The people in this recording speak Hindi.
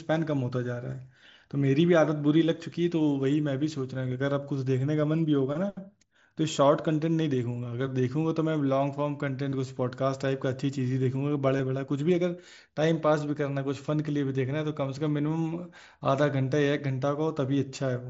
स्पैन कम होता जा रहा है तो मेरी भी आदत बुरी लग चुकी है तो वही मैं भी सोच रहा हूँ कि अगर अब कुछ देखने का मन भी होगा ना तो शॉर्ट कंटेंट नहीं देखूंगा अगर देखूंगा तो मैं लॉन्ग फॉर्म कंटेंट कुछ पॉडकास्ट टाइप का अच्छी चीज़ ही देखूंगा बड़े बड़ा कुछ भी अगर टाइम पास भी करना है कुछ फन के लिए भी देखना है तो कम से कम मिनिमम आधा घंटा या एक घंटा का हो तभी अच्छा है वो